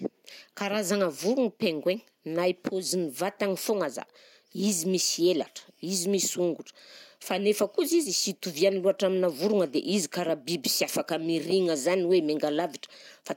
karazagna vorogna pingouins na i paozin'ny vatagny foagna aza, izy misy elatra, izy misy ongotra, fa nefa kosa izy sy itoviany loatra aminà vorogna de izy karaha biby sy afaka mirigna zany hoe menga lavitra fa